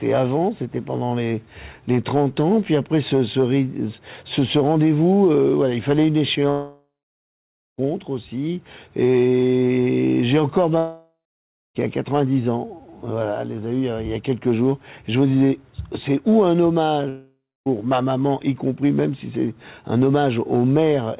avant, c'était pendant les, 30 ans. Puis après, ce, ce, rendez-vous, euh, voilà, il fallait une échéance, rencontres aussi. Et j'ai encore ma qui a 90 ans, voilà, elle les a eues euh, il y a quelques jours. Je me disais, c'est où un hommage pour ma maman, y compris même si c'est un hommage aux mères